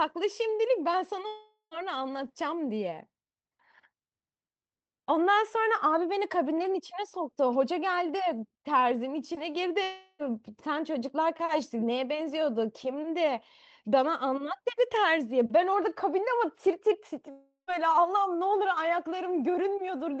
sakla şimdilik ben sana sonra anlatacağım diye. Ondan sonra abi beni kabinlerin içine soktu. Hoca geldi, terzinin içine girdi. sen çocuklar kaçtı. Neye benziyordu? Kimdi? Bana anlat dedi terziye. Ben orada kabinde ama tir tir titriyorum böyle. Allah'ım ne olur ayaklarım görünmüyordur